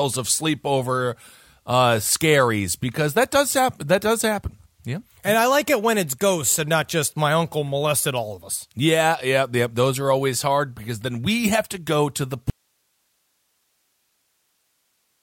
of sleepover uh scaries because that does happen that does happen. Yeah. And I like it when it's ghosts and not just my uncle molested all of us. Yeah, yeah, yeah. Those are always hard because then we have to go to the